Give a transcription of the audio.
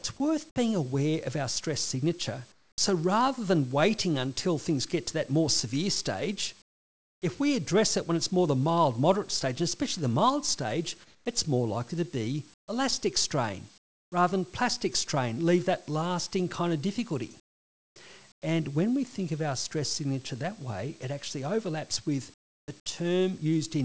It's worth being aware of our stress signature. So rather than waiting until things get to that more severe stage, if we address it when it's more the mild, moderate stage, especially the mild stage, it's more likely to be elastic strain rather than plastic strain, leave that lasting kind of difficulty. And when we think of our stress signature that way, it actually overlaps with a term used in